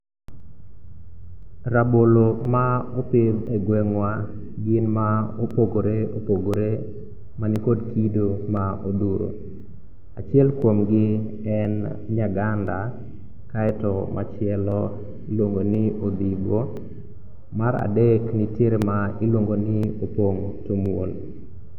Rabolo ma opidh e gweng'wa gin ma opogore opogore manikod kido ma odhuro. Achiel kuomgi en nyaganda kaeto machielo iluongo ni odhigo mar aderk nitiere ma iluongfoni opong' tomuol.